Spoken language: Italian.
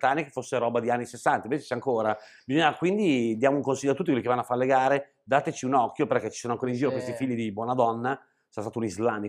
taniche fosse roba di anni 60 invece c'è ancora Bisogna, quindi diamo un consiglio a tutti quelli che vanno a fare le gare dateci un occhio perché ci sono ancora in giro eh. questi figli di buona donna, sarà stato un islamico